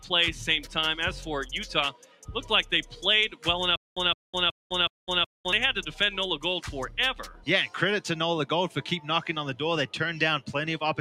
place, same time. As for Utah, looked like they played well enough they had to defend Nola Gold forever. Yeah, and credit to Nola Gold for keep knocking on the door. They turned down plenty of